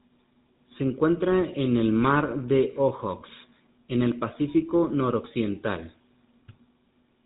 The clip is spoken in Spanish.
Se encuentra en el Mar de Ojotsk en el Pacífico Noroccidental.